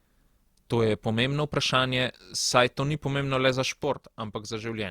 To je pomembno vprašanje, saj to ni pomembno le za šport, ampak za življenje.